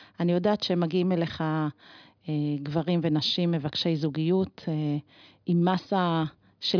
אני יודעת שמגיעים אליך אה, גברים ונשים מבקשי זוגיות אה, עם מסה של